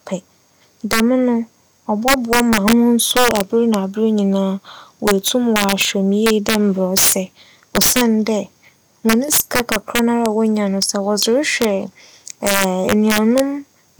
pɛ. Dɛm no, ͻbͻboa ma hͻn so aber na aber nyinaa woetum wͻahwɛ me yie dɛ mbrɛ ͻsɛ osiandɛ hͻn sika kakra na wonya no sɛ wͻdze rohwɛ enuanom